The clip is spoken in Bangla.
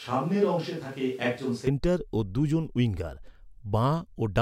সামনের অংশে থাকে একজন সেন্টার ও দু’জন উইঙ্গার, বাঁ ও